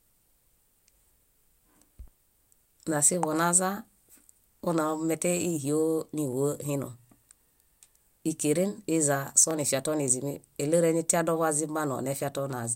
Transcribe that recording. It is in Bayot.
źasiḃo nazaa onamete íhioniĥuo hinum, íkeren izaa sonifia tonizimi. Éleer eñatia dobazimbanoo nefia too naz-